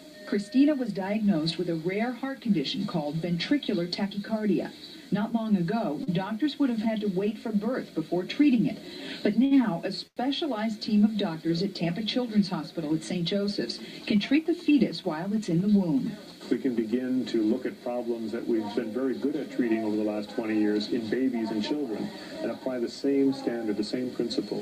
Christina was diagnosed with a rare heart condition called ventricular tachycardia. Not long ago, doctors would have had to wait for birth before treating it. But now, a specialized team of doctors at Tampa Children's Hospital at St. Joseph's can treat the fetus while it's in the womb we can begin to look at problems that we've been very good at treating over the last 20 years in babies and children and apply the same standard, the same principle